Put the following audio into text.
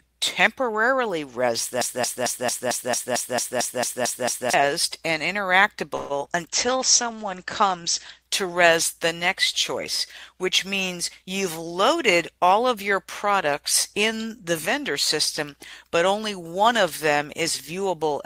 temporarily rez them rest and interactable until someone comes to rez the next choice, which means you've loaded all of your products in the vendor system, but only one of them is viewable